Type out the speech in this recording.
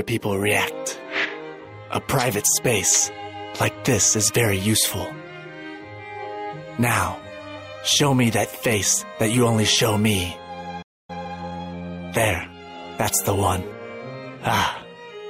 people react. A private space like this is very useful. Now, show me that face that you only show me. There, that's the one. Ah,